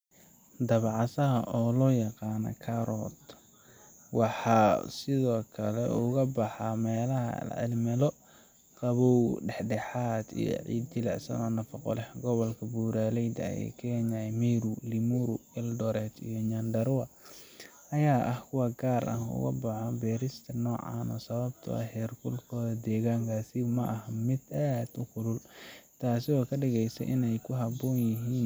Dabcasaha oo loyaqano karot waxa sidiokale uu kabaxa melaha cimilo qabow daxdaxad iyoh cid jilicsan oo nafaqo leh, gobolka buraleyda ee kenya migu Limiru, Eldoret, iyoh Nyandarua aya ah kuwa gar ah uu ogaboxo berista nocan ah sabto ah herkulkoda degankasi maahan mid aad ukulul tasi okadigeyso inay kuhabonyihin